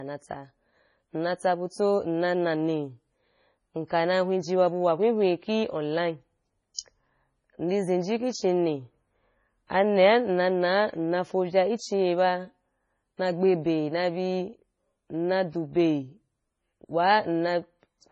natsa, nnatsa butso, nna nani, nka na wenji ba bu wa hweh hweh ki online. Ndi zinji ki chin ni, ani’a nna na nna fovya ke cin ye ba, na gbe be na bi, nna dube wa nna